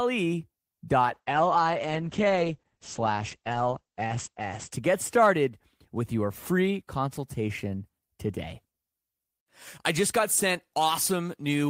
dot L-I-N-K slash LSS to get started with your free consultation today. I just got sent awesome new